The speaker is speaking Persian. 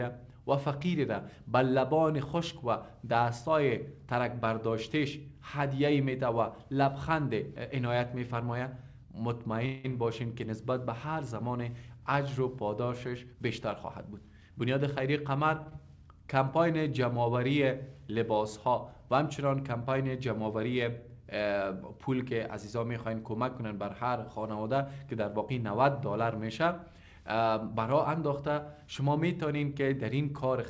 و فقیر را به لبان خشک و دستای ترک برداشتش هدیه میده و لبخند عنایت میفرماید مطمئن باشین که نسبت به هر زمان اجر و پاداشش بیشتر خواهد بود بنیاد خیری قمر کمپاین جمعآوری لباس ها و همچنان کمپاین جمعآوری پول که عزیزان میخواین کمک کنن بر هر خانواده که در واقع 90 دلار میشه برای انداخته شما میتونین که در این کار